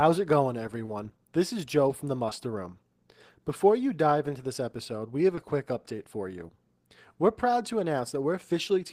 How's it going, everyone? This is Joe from the Muster Room. Before you dive into this episode, we have a quick update for you. We're proud to announce that we're officially